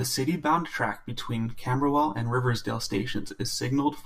city-bound track between Camberwell and Riversdale stations is signalled for